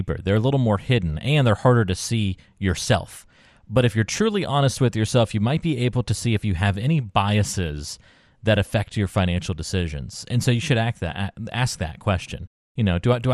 deeper, they're a little more hidden, and they're harder to see yourself. But if you're truly honest with yourself, you might be able to see if you have any biases that affect your financial decisions. And so you should act that, ask that question. You know, do I do